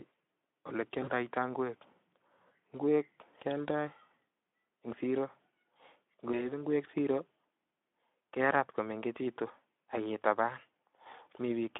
,olekyoldoitoi ingwek. Ngwek kiyoldoi en siro ak ngeip ingwkek siro kerat komengegitun aK kitaban mi bi